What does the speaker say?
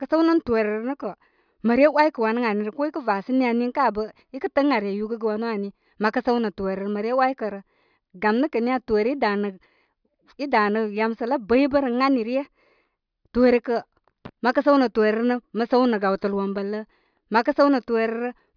kə səw nə toore rə nə' kə' mə re oykə wan ən ani rə ko i vasə niya niŋkə' abə i kə tə'ə' ən aa re yugəgə wanu ani mə kə səw nə' toore rə mə oykə rə gam nə' kə' niya, toore i dnə' i danə i danə' yamsal abəybəbə' rə ən ani ryə toore kə' məkə səw nə' toore rə mə səw nə' gawtəl wombəl lə mə